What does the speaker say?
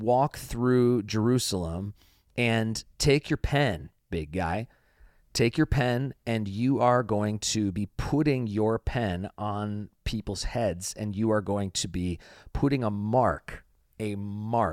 walk through Jerusalem and take your pen, big guy. Take your pen, and you are going to be putting your pen on people's heads, and you are going to be putting a mark, a mark,